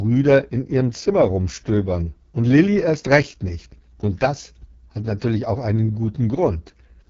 Brüder in ihrem Zimmer rumstöbern. Und Lilly erst recht nicht. Und das hat natürlich auch einen guten Grund.